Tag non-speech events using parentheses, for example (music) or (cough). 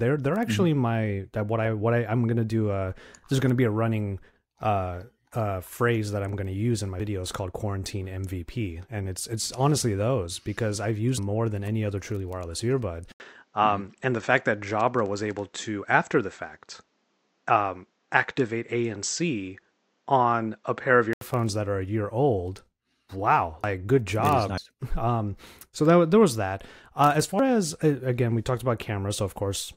they're they're mm-hmm. actually mm-hmm. my that what I what I I'm gonna do. Uh, there's gonna be a running. Uh, uh, phrase that I'm going to use in my videos called quarantine MVP, and it's it's honestly those because I've used more than any other truly wireless earbud. Um, mm. And the fact that Jabra was able to, after the fact, um, activate ANC on a pair of earphones that are a year old. Wow, like good job. nice. (laughs) Um, so that there was that. Uh, as far as again, we talked about cameras, so of course